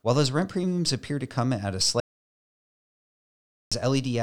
While those rent premiums appear to come at a slight as LEED